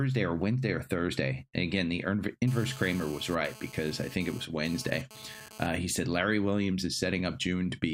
Thursday or Wednesday or Thursday, and again, the inverse Cramer was right because I think it was Wednesday. Uh, he said Larry Williams is setting up June to